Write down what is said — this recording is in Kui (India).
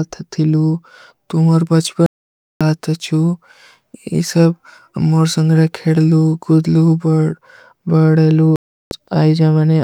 ଥିଲୂ। ତୁମ୍ହୋର ବଚ୍ପନରେ ସାଥ ଚୂ। ଯେ ସବ ମୋର ସଂଗରେ ଖେଡଲୂ, କୁଦଲୂ, ବଡଲୂ। ଆଈ ଜାମନେ